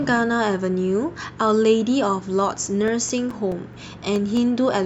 Gymkhana Avenue Our Lady of Lourdes Nursing Home and Hindu